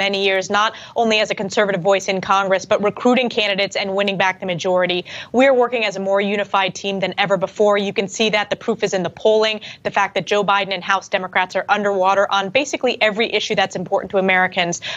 many years, not only as a conservative voice in Congress, but recruiting candidates and winning back the majority. We're working as a more unified team than ever before. You can see that the proof is in the polling, the fact that Joe Biden and House Democrats are underwater on basically every issue that's important to Americans,